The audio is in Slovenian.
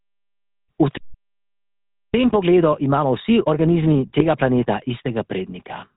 V tem pogledu imamo vsi organizmi tega planeta istega prednika.